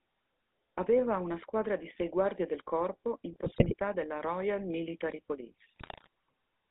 Aveva una squadra di sei guardie del corpo in prossimità della Royal Military Police.